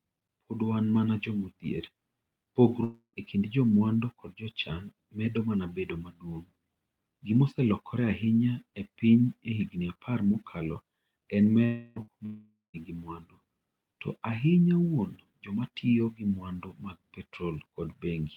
pod wan mana joma odhier. Pogruok e kind jomwandu kod jochan medo mana bedo maduong' Gima oselokore ahinya e piny e higini apar mokalo en medruok nigi mwandu, to ahinya wuon joma tiyo gi mwandu mag petrol kod bengi.